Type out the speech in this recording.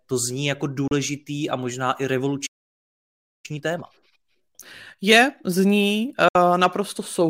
to zní jako důležitý a možná i revoluční téma. Je, z ní eh, naprosto